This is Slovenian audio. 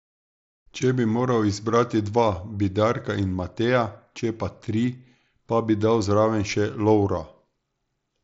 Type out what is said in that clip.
Če bi moral izbrati dva, bi Darka in Mateja, če pa tri, pa bi dal zraven še Lovra.